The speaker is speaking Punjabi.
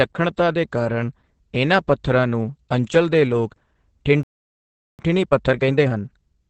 ਵਿਲੱਖਣਤਾ ਦੇ ਕਾਰਨ ਇਹਨਾਂ ਪੱਥਰਾਂ ਨੂੰ ਅੰਚਲ ਦੇ ਲੋਕ ਠਿਨਠਿਨੀ ਪੱਥਰ ਕਹਿੰਦੇ ਹਨ।